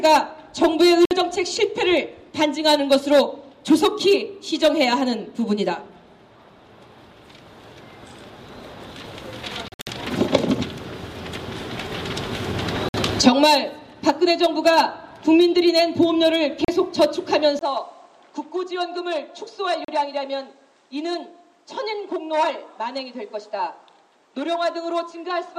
자체가 정부의 의료정책 실패를 반증하는 것으로 조속히 시정해야 하는 부분이다. 정말 박근혜 정부가 국민들이 낸 보험료를 계속 저축하면서 국고지원금을 축소할 요량이라면 이는 천인 공로할 만행이 될 것이다. 노령화 등으로 증가할